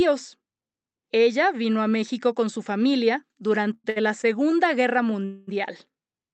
judíos. Ella vino a México con su familia durante la Segunda Guerra Mundial.